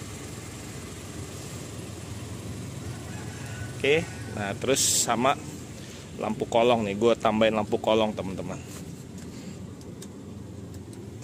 oke nah terus sama lampu kolong nih gue tambahin lampu kolong teman-teman